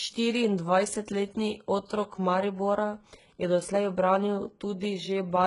Štiriindvajsetletni otrok Maribora je doslej branil tudi že